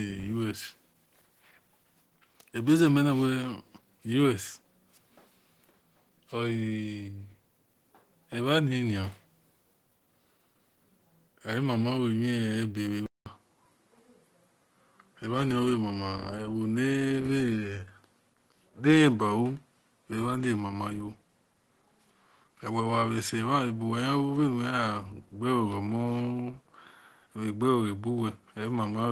us abezenime nawelis avonina amama wiemiebe veva avaovamama evonra in-baw avaniamamayo wevoavaseva abuwehiu vanu weyegeovomo gevogauwe emamara